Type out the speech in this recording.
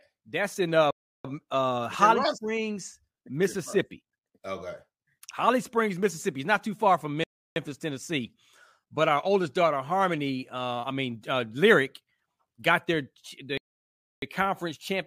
That's in um uh Holly Springs, Mississippi. Okay. Holly Springs, Mississippi. It's not too far from Memphis, Tennessee. But our oldest daughter, Harmony, uh, I mean uh, Lyric, got their their conference